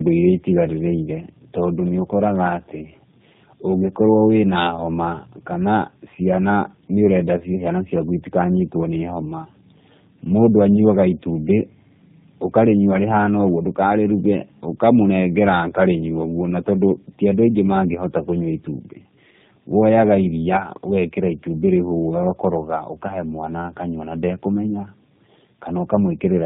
ũndũire itigarĩrĩire, tondũ nĩũkoraga atĩ ũngĩkorwo wĩna homa kana ciana nĩ renda ciana ciaku itikanyitwo nĩ homa, mũndũ anyuaga itumbĩ, ũkarĩnyua rĩhana ũguo ndũkarĩruge ũkamũnengera akarĩnyua rĩhana ũguo. Na tondũ ti andũ aingĩ mangĩhota kũnyua itumbĩ, woyaga iria ũgekĩra itumbĩ rĩu ũgakoroga ũkahe mwana akanyua na ndekũmenya kana ũkamwĩkĩrĩra